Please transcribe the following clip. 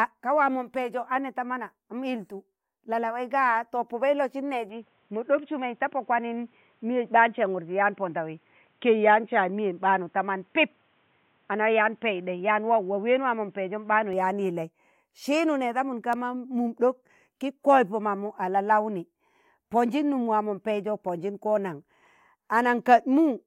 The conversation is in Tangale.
aa pụbẹi losin neji mo dob sumẹi ta pọ kwanin miyẹj baan sẹnụrji yaan pondawi, kẹi yaan saan miyen baanu ta man pip ana wai yan pẹidẹi, yaan waụ waa wẹẹ waa mọn pẹiọm baanu yaan yilei siinu, nẹdamun ka man mum dok ki po mamu a la'launi ponjin num waa mo peijo ponjin anṇkadmu